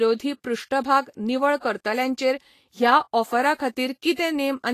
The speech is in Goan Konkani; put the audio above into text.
विरोधी पृष्ठभाग निवळ करतल्यांचेर ह्या ऑफरा खातीर कितें नेम आनी